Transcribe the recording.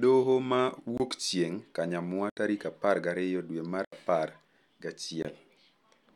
Doho ma Wuokchieng’, Kanyamwa tarik apar gariyo dwe mar apar gi achiel.